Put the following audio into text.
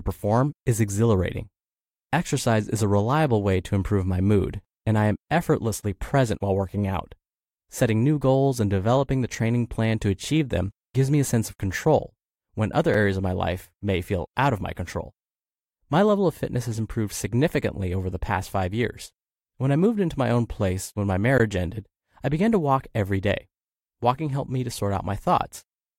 perform is exhilarating. Exercise is a reliable way to improve my mood, and I am effortlessly present while working out. Setting new goals and developing the training plan to achieve them gives me a sense of control when other areas of my life may feel out of my control. My level of fitness has improved significantly over the past five years. When I moved into my own place when my marriage ended, I began to walk every day. Walking helped me to sort out my thoughts.